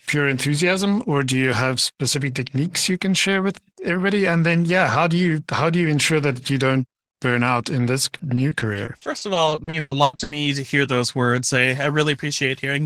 pure enthusiasm or do you have specific techniques you can share with everybody and then yeah how do you how do you ensure that you don't burn out in this new career first of all it means a lot to me to hear those words i, I really appreciate hearing